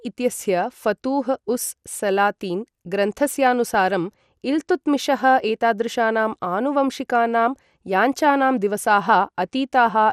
इत्यस्य ऴुतूह् उस् सलातिन् ग्रन्थस्यानुसारं इल्तुत्मिशः एतादृशानां आनुवंशिकानां याच्ञानां दिवसाः अतीताः